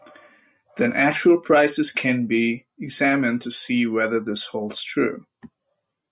Then actual prices can be examined to see whether this holds true.